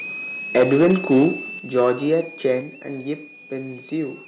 Edwin Koo Georgette Chen and Yip Pin Xiu